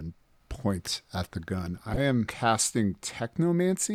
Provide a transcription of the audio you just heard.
then point at the gun. I am casting Technomancy,